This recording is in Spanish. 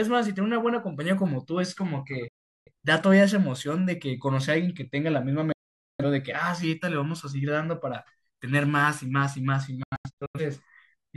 es más, si tengo una buena compañía como tú, es como que da todavía esa emoción de que conocer a alguien que tenga la misma yo, de que, ah, sí, ahorita le vamos a seguir dando para tener más y más y más y más. Entonces,